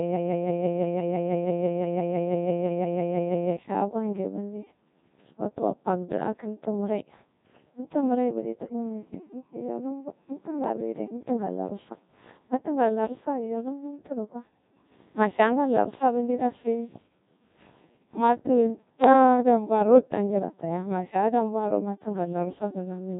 masha gwange bandi waktuwa pak di aktu nure untum nire mire iyo lumbo umtun gallore umtun gal lorusa umtum gal lorusaye iyo lomgum tuhumkwa mashiyangal lousa bundi dasi matun ta dambuwa road tangira ya masha dambwa road matungal lamsa